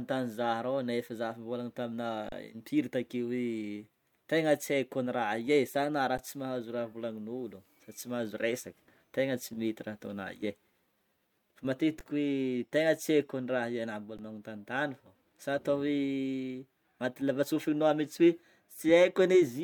zah arô nefa zah efa nivolagna taminah impiry take hoe tegna tsy haiko kony raha igny e ,sa anah raha tsy mahazo raha volagnin'olo sa tsy mahazo resaka tegna tsy mety raha ataonah io e, fa matetiky hoe tegna tsy haiko kony raha io e, anah mbôla magnontanitany fogna, sa atao hoe atin'ny lava-tsofinah mintsy hoe tsy haiko anie izy